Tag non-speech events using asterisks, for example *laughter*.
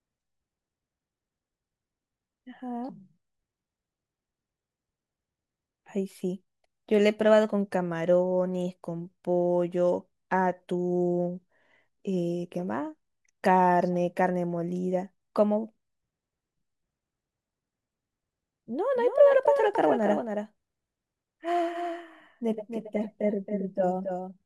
Ajá. Ay, sí. Yo la he probado con camarones, con pollo, atún, eh, ¿qué más? Carne, carne molida. Como, no, no he probado la pasta a la carbonara. *gasps* Ah, De lo que te has perdido.